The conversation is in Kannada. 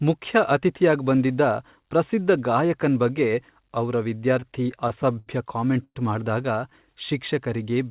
ಮುಖ್ಯ ಅತಿಥಿಯಾಗ್ ಬಂದಿದ್ದ ಪ್ರಸಿದ್ಧ ಗಾಯಕನ್ ಬಗ್ಗೆ ಅವ್ರ ವಿದ್ಯಾರ್ಥಿ ಅಸಭ್ಯ ಕಾಮೆಂಟ್ ಮಾಡ್ದಾಗ ಶಿಕ್ಷಕರಿಗೆ